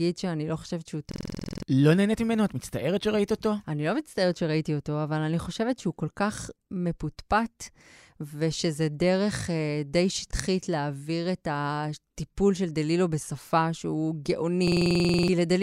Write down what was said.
שאני לא חושבת שהוא טוב. לא נהנית ממנו? את מצטערת שראית אותו? אני לא מצטערת שראיתי אותו, אבל אני חושבת שהוא כל כך מפוטפט. ושזה דרך אה, די שטחית להעביר את הטיפול של דלילו בשפה שהוא גאוני. כי לדלילו